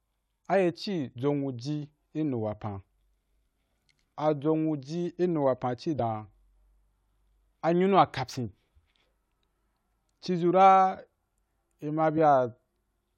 a ye ci jonwuji i nu wapan? A jonwuji i nu wapan ci dan a nyunu wa kapyin ci zu ra i ma bya